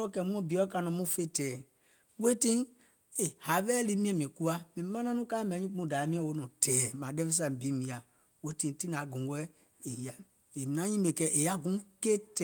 tɔɔ̀ kɛ̀ muȧŋ biɔ̀ kȧnɔ̀ɔŋ muŋ fè tɛ̀ɛ̀, weètii e hȧȧweɛ̀ lii miȧŋ mìŋ kuwa, mìŋ manaŋ nɔŋ kȧ yɛ̀mɛ̀ nyuùnkpùuŋ dȧwi miɔ̀ŋ wo nɔ̀ŋ tɛ̀ɛ̀ mȧȧŋ ɗeweɛ̀ sua miȧŋ bi miŋ yaȧ, weètii tii nȧŋ yaȧ gòngoɛ̀ è yȧm, yèè mìŋ naŋ nyìmè kɛ̀ è yaȧ guùŋ keì